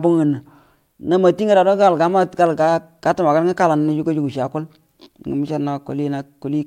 habungə namat gəra guro gal gatə magan ngwə kala gujugucie akual, ngə ma̱cəanaw kulie, ngn kulie